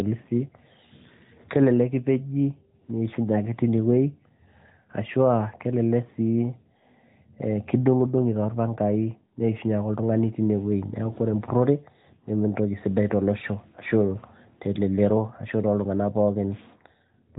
irpolisi kelelek kipeji niishunye ake tinewueji ashua kelelek sii eh kidung'idung'i torpangai neishunye ake oltung'ani tine wueji neeku ore empurrore nementoki sidai tolosho ashu telelero ashu toltung'ana pookin